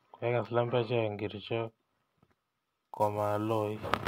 Kwegas lembechek ngircho komaloit